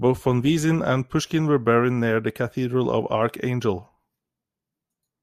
Both Fonvizin and Pushchin were buried near the Cathedral of Archangel.